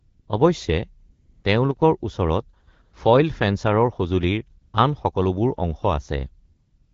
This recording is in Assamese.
অৱশ্যে, তেওঁলোকৰ ওচৰত ফইল ফেঞ্চাৰৰ সঁজুলিৰ আন সকলোবোৰ অংশ আছে।